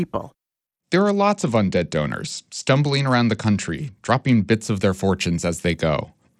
people. There are lots of undead donors stumbling around the country, dropping bits of their fortunes as they go.